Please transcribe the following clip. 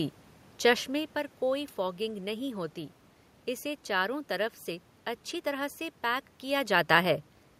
चश्मे पर कोई फ़ॉगिंग नहीं होती, इसे चारों तरफ से अच्छी तरह से पैक किया जाता है